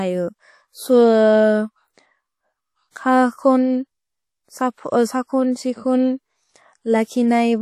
यो। सु खकोन् सस्कोन् सिकोन् लकिन एब